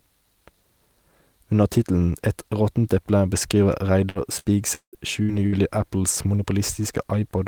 Under tittelen "Et råttent eple" beskriver Reidar Spigseth 7. juli Apples monopolistiske iPod-